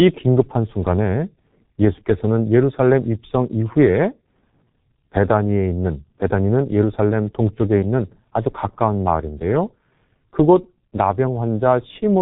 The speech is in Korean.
이 긴급한 순간에 예수께서는 예루살렘 입성 이후에 베다니에 있는 베다니는 예루살렘 동쪽에 있는 아주 가까운 마을인데요. 그곳 나병 환자 시몬의